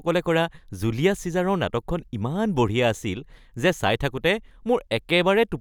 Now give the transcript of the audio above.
কৰা জুলিয়াছ চিজাৰৰ নাটকখন ইমান বঢ়িয়া আছিল যে চাই থাকোঁতে মোৰ একেবাৰে